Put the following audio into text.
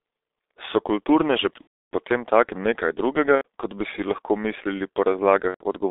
So kulturne žepnine potemtakem nekaj drugega, kot bi si lahko mislili po razlagah